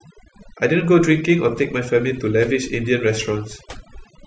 I didn't go drinking or take my family to lavish Indian restaurants